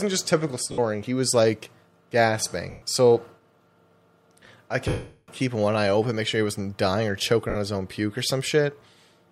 just typical snoring. He was like gasping. So I kept keeping one eye open, make sure he wasn't dying or choking on his own puke or some shit.